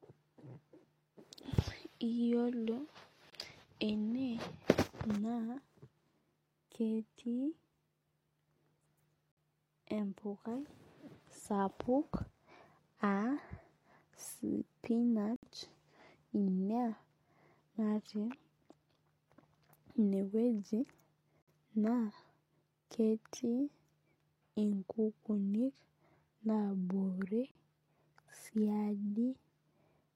Iyiolo ene naa ketii embukai sapuk aa sipinach ina natii ineweji naa ketii inkukunik nabore siadi